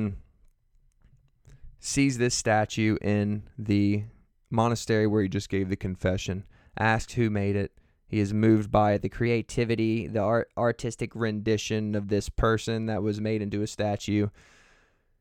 sees this statue in the monastery where he just gave the confession, asks who made it, he is moved by the creativity, the art, artistic rendition of this person that was made into a statue.